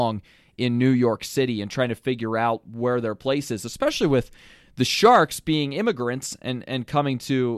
in New York City and trying to figure out where their place is, especially with the Sharks being immigrants and, and coming to